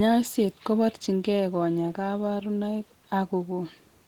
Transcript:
Kanyaiset kobarchin kee konyaa kabarunaik ak ko gon